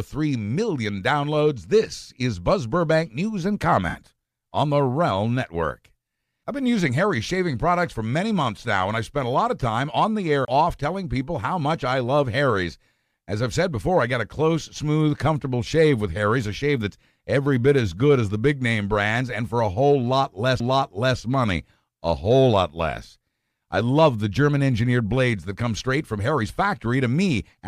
3 million downloads, this is Buzz Burbank News and Comment on the RELM Network. I've been using Harry's shaving products for many months now, and I've spent a lot of time on the air off telling people how much I love Harry's. As I've said before, I got a close, smooth, comfortable shave with Harry's, a shave that's every bit as good as the big name brands and for a whole lot less money. A whole lot less. I love the German engineered blades that come straight from Harry's factory to me,